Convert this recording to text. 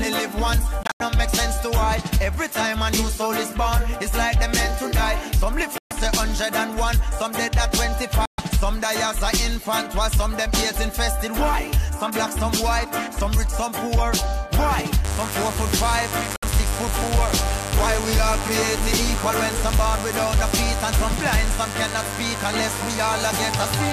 live once, don't make sense to why. Every time a new soul is born, it's like they meant to die. Some live say 101, some dead at 25, some die as an infant, while some them ears infested. Why? Some black, some white, some rich, some poor. Why? Some four foot five, six foot four. Why we all created equal when some born without the feet and some blind, some cannot speak unless we all get a